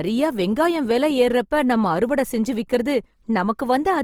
சரியா வெங்காயம் வெல ஏர்றப்ப நம்ம அறுவடை செஞ்சு விக்கறது நமக்கு வந்த